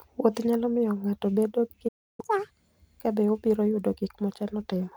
Wuoth nyalo miyo ng'ato obed gi kiawa kabe obiro yudo gik mochano timo.